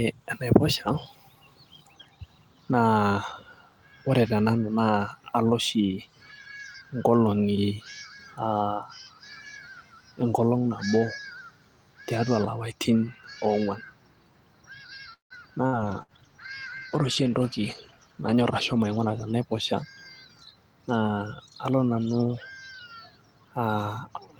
enaiposha naa ore tenanu naa alo oshi inkolong'i uh enkolong' nabo tiatua ilapaitin ong'uan, naa ore oshi entoki nanyorr ashomo aing'ura tenaiposha naa alo nanu uh